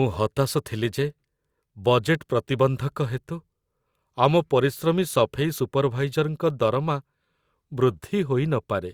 ମୁଁ ହତାଶ ଥିଲି ଯେ ବଜେଟ୍‌‌‌ ପ୍ରତିବନ୍ଧକ ହେତୁ ଆମ ପରିଶ୍ରମୀ ସଫେଇ ସୁପର୍‌ଭାଇଜର୍‌ଙ୍କର ଦରମା ବୃଦ୍ଧି ହୋଇନପାରେ।